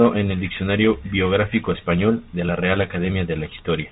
en el "Diccionario biográfico español" de la Real Academia de la Historia.